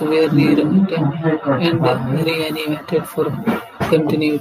were rewritten and reanimated for continuity.